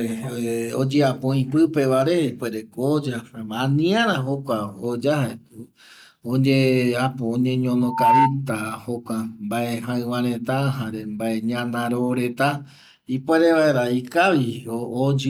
oyea öi pƚpevare ipuerekomiya jaema aniara jokua oya jaeko oñeñono kavita jokua mbae jaƚvareta jare mbae ñanaro reta ipuere vaera ikavi oyƚ